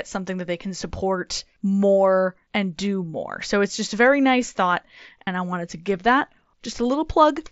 something that they can support more and do more. So it's just a very nice thought. And I wanted to give that just a little plug.